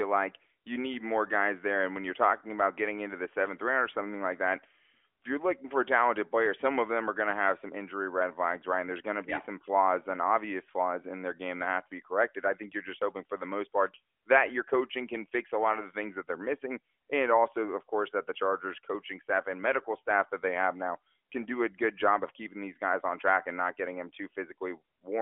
like you need more guys there. And when you're talking about getting into the seventh round or something like that if you're looking for a talented player, some of them are going to have some injury red flags, right? And there's going to be yeah. some flaws and obvious flaws in their game that have to be corrected. I think you're just hoping for the most part that your coaching can fix a lot of the things that they're missing. And also, of course, that the Chargers coaching staff and medical staff that they have now can do a good job of keeping these guys on track and not getting them too physically worn